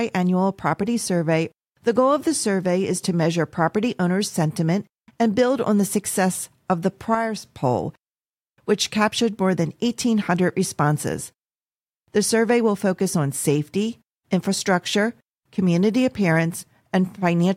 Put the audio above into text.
biannual property survey. The goal of the survey is to measure property owners' sentiment and build on the success of the prior poll, which captured more than 1,800 responses. The survey will focus on safety, infrastructure, community appearance, and financial